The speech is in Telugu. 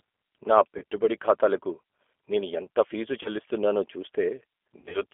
నా పెట్టుబడి ఖాతాలకు నేను ఎంత ఫీజు చెల్లిస్తున్నానో చూస్తే